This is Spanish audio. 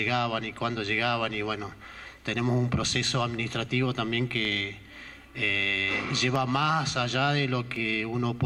llegaban y cuándo llegaban y bueno, tenemos un proceso administrativo también que eh, lleva más allá de lo que uno puede